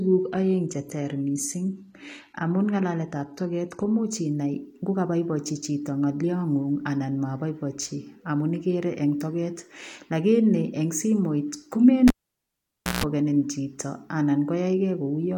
tuguuk aeng che ter missing amuun ngalalet ab toget komuuch inai ingo kabaibajii chitoo ngalian nguun amuun igere en togeet ,amuun en simoit komenae kogenin chitoo anan koyaigei ko uyaan